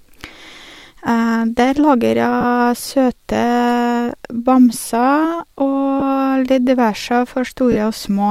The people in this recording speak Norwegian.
Der lager jeg søte bamser og litt diverse for store og små.